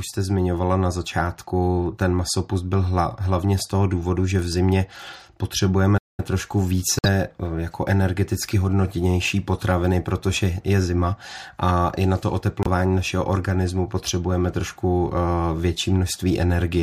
už jste zmiňovala na začátku, ten masopust byl hla, hlavně z toho důvodu, že v zimě potřebujeme trošku více eh, jako energeticky hodnotnější potraviny, protože je zima a i na to oteplování našeho organismu potřebujeme trošku eh, větší množství energie